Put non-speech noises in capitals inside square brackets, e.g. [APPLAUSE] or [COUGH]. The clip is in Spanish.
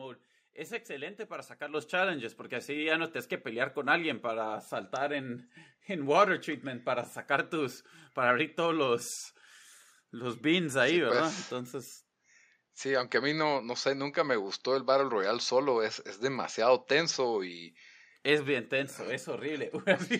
mode es excelente para sacar los challenges, porque así ya no tienes que pelear con alguien para saltar en, en water treatment, para sacar tus, para abrir todos los, los bins ahí, pues. ¿verdad? Entonces. Sí, aunque a mí no, no sé, nunca me gustó el Battle Royale solo, es, es demasiado tenso y... Es bien tenso, es horrible. [LAUGHS] ¿Has